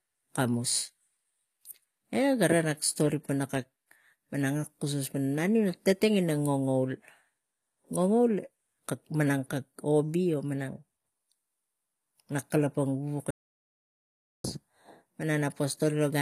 kamus eh gave rak kuskus pana kak malang rak kus pana raviu naga tatengina ngangaul kak malanag ngot rak kalapang buk melang rak poh kuskus lo gan